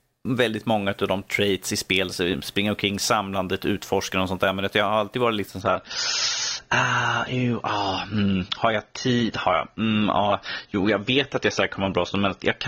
väldigt många av de traits i spel, springa omkring, samlandet, utforskande och sånt där. Men jag har alltid varit liksom så här, ah, ew, ah, mm, har jag tid? Har jag? Mm, ah, jo, jag vet att jag säkert kommer bra, men jag kan